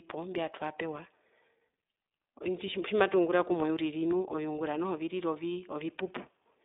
mbyatuapewa indu tjitji matungura kumwe uriri nu oviungura noho virira ovipupu